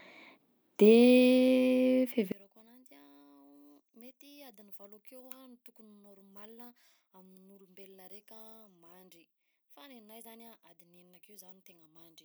de fiheverako ananjy a, mety adiny valo akeo tokony normal amin'ny olombelona raika mandry, fa nenay zany adinin'ny enina akeo za no tegna mandry.